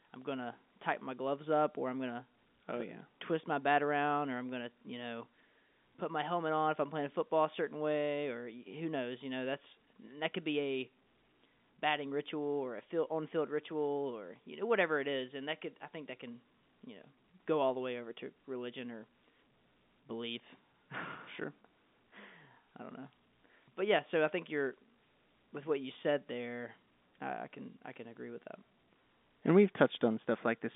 I'm gonna tighten my gloves up, or I'm gonna oh put, yeah twist my bat around, or I'm gonna you know put my helmet on if I'm playing football a certain way, or who knows? You know, that's that could be a batting ritual or a field, on-field ritual, or you know whatever it is, and that could I think that can you know go all the way over to religion or belief. sure. I don't know, but yeah. So I think you're with what you said there. I, I can I can agree with that. And we've touched on stuff like this